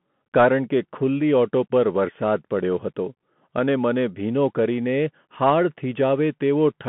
કારણ કે ખુલ્લી ઓટો પર વરસાદ પડ્યો હતો અને મને ભીનો કરીને હાડ થીજાવે તેવો